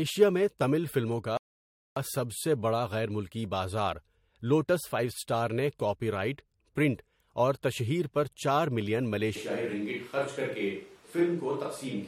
Malaysia میں، تمل فلموں کا سب سے بڑا غیر ملکی بازار، لوٹس فائیو سٹار نے کاپی رائٹ، پرنٹ اور تشہیر پر ۴ ملین ملائیشیائی رنگٹ خرچ کر کے فلم کو تقسیم